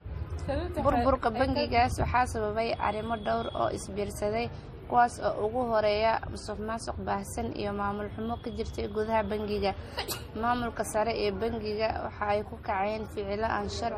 Burburka bangigaas waxaa sababay arrimo dhowr ah oo isbiirsaday kuwaas oo ugu horreeya ahaa musuqmaasuq baahsan iyo maamul xumo ka jirtey gudaha bangiga. Maamulka sare ee bangiga waxa ay ku kacayeen ficillo aan sharci